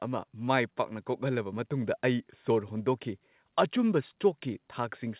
ꯑꯃ ꯃꯥꯏ ꯄꯥꯛꯅ ꯀꯣꯛꯍꯜꯂꯕ ꯃꯇꯨꯡꯗ ꯑꯩ ꯁꯣꯔ ꯍꯣꯟꯗꯣꯛꯈꯤ, ꯑꯆꯨꯝꯕ ꯁ꯭ꯇꯣꯛꯀꯤ ꯊꯥꯛꯁꯤꯡ